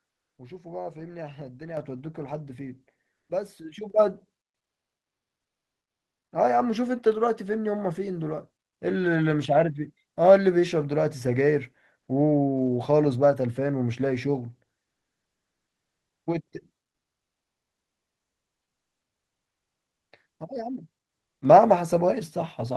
وشوفوا بقى فهمني الدنيا هتوديكوا لحد فين بس شوف بقى اه يا عم شوف انت دلوقتي فهمني هما فين دلوقتي إيه اللي اللي مش عارف ايه اه اللي بيشرب دلوقتي سجاير وخالص بقى تلفان ومش لاقي شغل وت... اه يا عم ما ما حسبوهاش صح يا